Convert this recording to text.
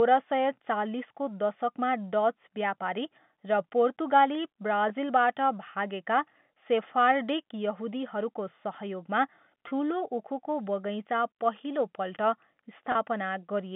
सय चालिसको दशकमा डच व्यापारी र पोर्तुगाली ब्राजिलबाट भागेका सेफार्डिक यहुदीहरूको सहयोगमा ठुलो उखुको बगैँचा पहिलोपल्ट स्थापना